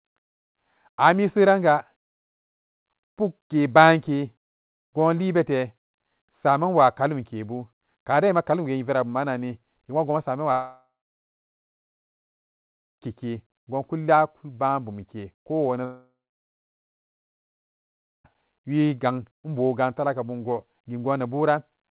amma miseranga pukke banke gonlibete saman wakalum kebu kaden kalumke vera bumannnanni kuma guma san a mawa hakkike gunkola mban bum ke koh wanedombu nawe gan webugan talaka bumke